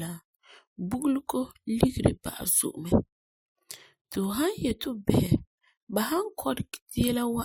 la, bugelegɔ ligeri ba'a zo'e me ti fu san yeti fu bisɛ ba kɔ dikɛdia la